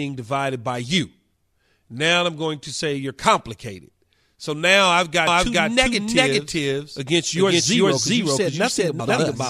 divided by you. Now I'm going to say you're complicated. So now I've got two negatives against your zero because you've said nothing about us.